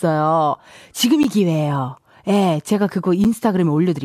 봤어요. 지금이 기회예요. 예, 제가 그거 인스타그램에 올려드릴게요.